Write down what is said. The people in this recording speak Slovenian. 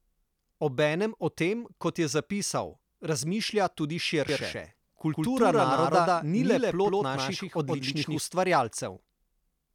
Obenem o tem, kot je zapisal, razmišlja tudi širše: "Kultura naroda ni le plod naših odličnih ustvarjalcev.